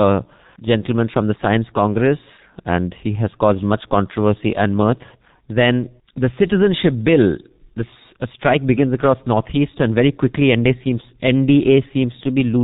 a gentleman from the Science Congress, and he has caused much controversy and mirth. Then the citizenship bill. This strike begins across northeast, and very quickly NDA seems NDA seems to be